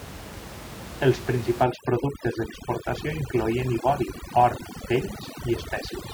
Els principals productes d'exportació incloïen ivori, or, pells i espècies.